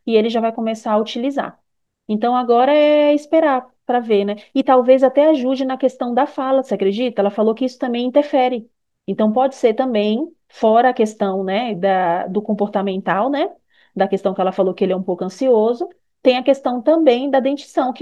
e ele já vai começar a utilizar. Então, agora é esperar para ver, né? E talvez até ajude na questão da fala, você acredita? Ela falou que isso também interfere. Então, pode ser também, fora a questão, né, da, do comportamental, né, da questão que ela falou que ele é um pouco ansioso, tem a questão também da dentição, que